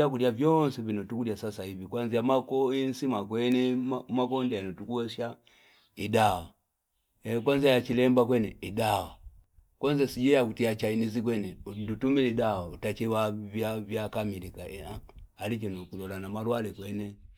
vyonsi viniutukudia sasaivi. Kwanza mako, insi, mako kwenye. Makonde viniutukusha idawa. Kwanza achilemba kwenye idawa. Kwanza sijia utiachainizi kwenye ututumia idawa. Utachewa vyavula kamilika. Alichi numulola na marwale kwenye